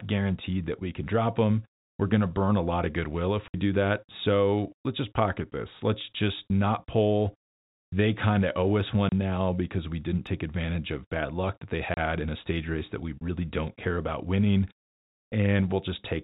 guaranteed that we can drop him. We're going to burn a lot of goodwill if we do that. So let's just pocket this. Let's just not pull they kind of owe us one now because we didn't take advantage of bad luck that they had in a stage race that we really don't care about winning. And we'll just take